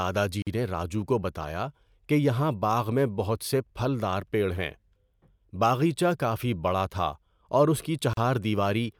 دادا جی نے راجو کو بتایا کہ یہاں باغ میں بہت سے پھل دار پیڑ ہیں۔ باغیچہ کافی بڑا تھا اور اس کی چہار دیواری